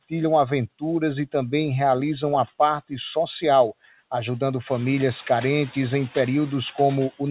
aventuras e também realizam a parte social, ajudando famílias carentes em períodos como o